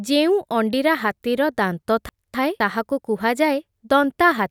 ଯେଉଁ ଅଣ୍ଡିରା ହାତୀର ଦାନ୍ତ ଥାଏ, ତାହାକୁ କୁହାଯାଏ ଦନ୍ତାହାତୀ